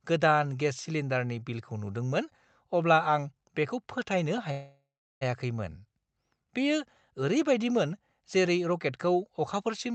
गोदान गेस सिलिन्डारनि बिलखौ नुदोंमोन अब्ला आं बेखौ फोथायनो हायाखैमोन। बेयो ओरैबादिमोन जेरै रकेटखौ अखाफोरसिम